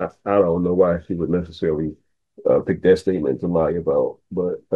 I, I don't know why she would necessarily uh, pick that statement to lie about, but